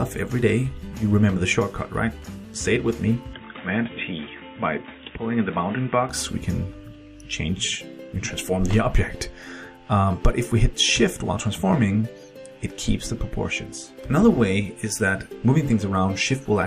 stuff every day. You remember the shortcut, right? Say it with me. Command T. By pulling in the bounding box, we can change and transform the object. Um, but if we hit shift while transforming, it keeps the proportions. Another way is that moving things around, shift will